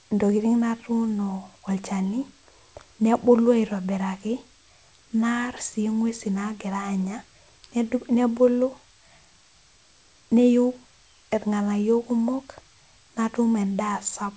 itokitin natuuno olchani, nebulu aitobiraki naar sii ing'uesin naagira anya nebulu neyu irng'anayio kumok , natum edaa sapuk